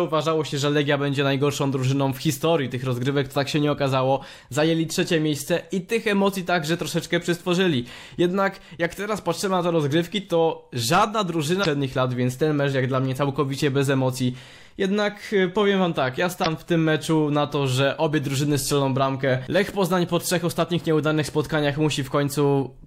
uważało się, że Legia będzie najgorszą drużyną w historii tych rozgrywek, to tak się nie okazało. Zajęli trzecie miejsce i tych emocji także troszeczkę przystworzyli. Jednak jak teraz patrzymy na te rozgrywki, to żadna drużyna poprzednich lat, więc ten mecz jak dla mnie całkowicie bez emocji. Jednak e, powiem wam tak, ja stawiam w tym meczu na to, że obie drużyny strzelą bramkę. Lech Poznań po trzech ostatnich nieudanych spotkaniach musi w końcu